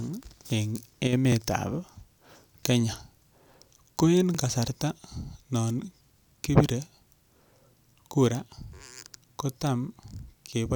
eng' emet ap Kenya ko en kasarta nan kipire kura ko tam